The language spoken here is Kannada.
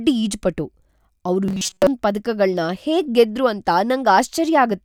ಈಜುಪಟು. ಅವ್ರು ಇಷ್ಟೊಂದ್ ಪದಕಗಳ್ನ ಹೇಗ್ ಗೆದ್ರು ಅಂತ ನಂಗಾಶ್ಚರ್ಯ ಆಗತ್ತೆ!